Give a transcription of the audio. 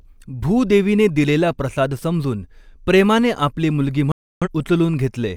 भूदेवीने दिलेला प्रसाद समजून प्रेमाने आपली मुलगी म्हणून उचलून घेतले.